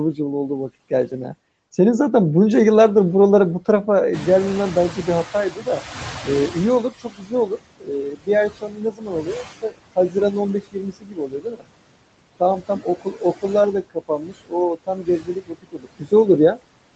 cıvıl olduğu vakit geleceksin ha. Senin zaten bunca yıllardır buralara bu tarafa gelmemen bence bir hataydı da Ee, iyi olur çok güzel olur. Ee, bir ay sonra ne zaman oluyor? İşte Haziran 15-20'si gibi oluyor değil mi? Tamam tam okul okullar da kapanmış o tam gezmelik vakit olur. Güzel olur ya.